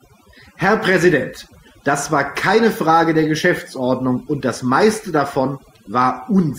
Herr Präsident! Das war keine Frage der Geschäftsordnung, und das meiste davon war